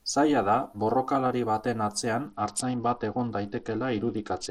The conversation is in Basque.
Zaila da borrokalari baten atzean artzain bat egon daitekeela irudikatzea.